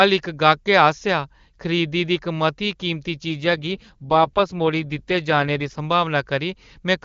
कल्ल इक गाह्कै आसेआ खरीदी दी इक मती कीमती चीजा गी बापस मोड़ी दित्ते जाने दी संभावना करी में